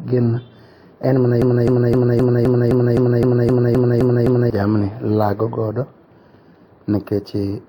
en dhiang'ni lagogodo nikech